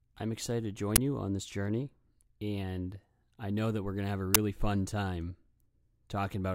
I'm excited to join you on this journey, and I know that we're going to have a really fun time talking about